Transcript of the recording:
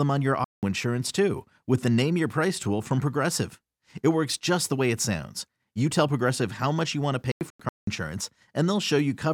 them on your auto insurance too with the Name Your Price tool from Progressive. It works just the way it sounds you tell Progressive how much you want to pay insurance, and they'll show you coverage